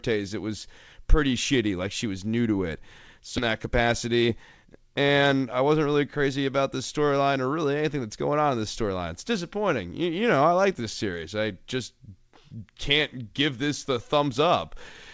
Muertes, it was pretty shitty, like she was new to it. So that capacity and I wasn't really crazy about this storyline or really anything that's going on in this storyline. It's disappointing. You, you, know, I like this series. I just can't give this the thumbs up.